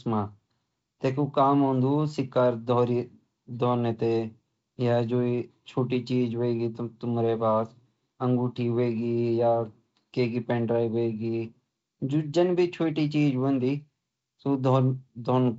म तै कु काम होंद सिक्का धरन तै या जु भी छोटी चीज होएगी तुम्हारे पास अंगूठी होएगी या कै की पेनड्राइब होएगी जन भी छोटी चीज होंदी त धरन